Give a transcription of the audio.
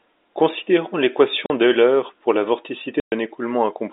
Considérons l'équation d'Euler pour la vorticité d'un écoulement